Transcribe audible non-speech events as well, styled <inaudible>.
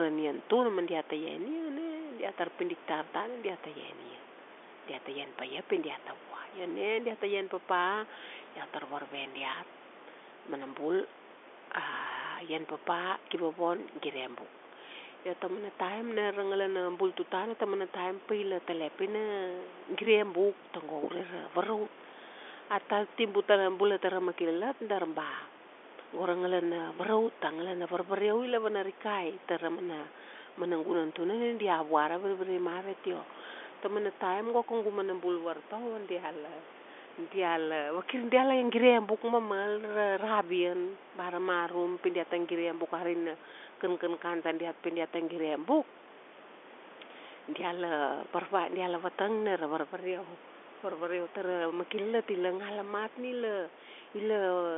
ra nian tuna ma diata ian ia, na diatar pidik tar tana, diata ian ia. Diata ian pa ia pi diata vua. Io na, diata ian papa, iau tar varve diat, aman bul, <hesitation> ian papa, kivovon, gire book. Io tamana taim na ra ngalana bul tutana tamana taim paila tele pina, gire book, tago ure ra varaut. Ata ti bula tara makilalat dar ba, go ra ngalana varaut, a ngalana varvareu ila vanarikai tara mana, amana gunan tuna ni dia vua ra virviri mavet. Io, taumana taim, go kaugu mana bul vartovo, diala, diala vakir diala gire buk mamal ra ravian. Ba ra marum. Pi diata gire buk ari na, kankankan tadiat pi diata gire buk, diala varvai, diala vatang na ra varvareu. Varvareu tara makilalat ila ngala mat ni la, ila,